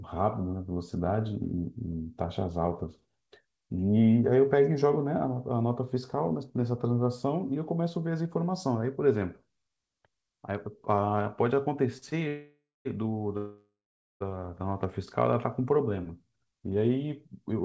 rápido, na velocidade e, e taxas altas. E aí eu pego e jogo, né, a, a nota fiscal nes- nessa transação e eu começo a ver as informações. Aí, por exemplo, aí, a- pode acontecer do, da, da nota fiscal, ela tá com problema. E aí